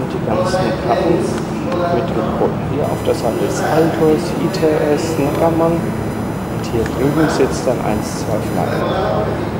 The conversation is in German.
die ganzen Karten mit Rückboten. Hier auf der Seite ist Altos, ITS, Neckermann. Und hier drüben sitzt dann 1, 2 Flyer.